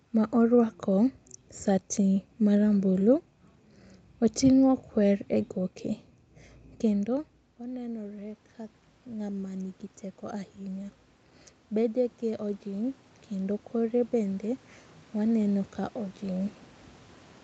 ma orwako sati marambulu, oting'o kwer e goke kendo onenore ka ng'ama nigi teko ahinya, bedege ojing' kendo kore bende waneno ka ojing'.